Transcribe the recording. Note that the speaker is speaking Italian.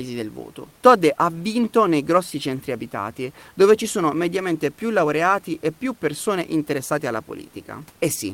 del voto. Todde ha vinto nei grossi centri abitati, dove ci sono mediamente più laureati e più persone interessate alla politica. E sì,